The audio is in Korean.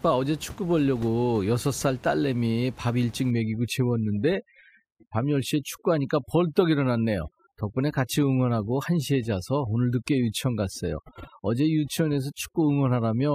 어제 축구 보려고 6살 딸내미 밥 일찍 먹이고 재웠는데 밤 10시에 축구하니까 벌떡 일어났네요. 덕분에 같이 응원하고 1시에 자서 오늘 늦게 유치원 갔어요. 어제 유치원에서 축구 응원하라며